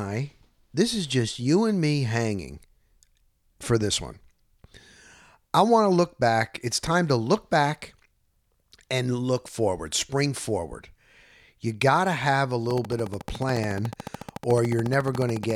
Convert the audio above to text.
I? This is just you and me hanging for this one. I want to look back. It's time to look back and look forward, spring forward. You got to have a little bit of a plan or you're never going to get